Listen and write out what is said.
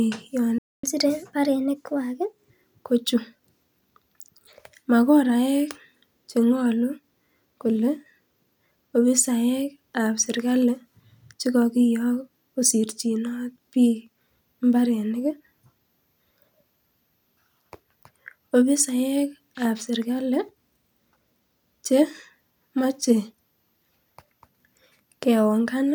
yon sire imbarenik kwaak iih ko chu, magoraek chengolu kole ofisaek ab serkali chekokiyook kosirchinoot biik imbarenik iih, ofisaek ab serkali che moche keongan